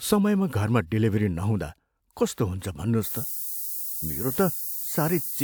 समयमा घरमा डेलिभरी नहुँदा कस्तो हुन्छ भन्नुहोस् त? मेरो त साह्रै